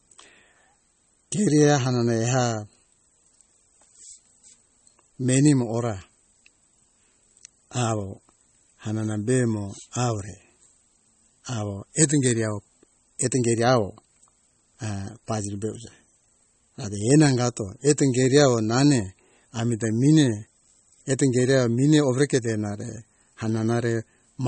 keriha anana eha meni mo ora hawo hanana be mo awore awo eto ingeri awo eto ingeri awo err paziri be uja ate enangato eto ingeri awo nane amita mine eto ingere er mine owereketo err nare hanana re